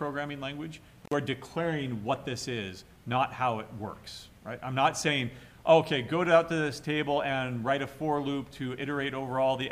programming language. are declaring what this is, not how it works. Right? I'm not saying okay, go out to this table and write a for loop to iterate over all the